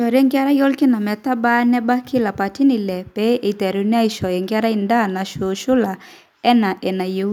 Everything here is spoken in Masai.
eishori enkerai orkina metaba nebaiki lapaitin ile pee eiteruni aisho enkai daa nashulushula enaa enayieuni